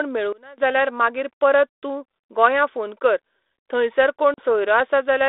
मेळूना जाल्यार मागीर परत तूं गोंयां फोन कर, थंयसर कोण सोयरो आसा जाल्यार